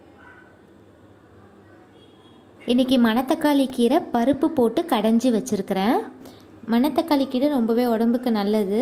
இன்றைக்கி மணத்தக்காளி கீரை பருப்பு போட்டு கடைஞ்சி வச்சுருக்கிறேன் மணத்தக்காளி கீரை ரொம்பவே உடம்புக்கு நல்லது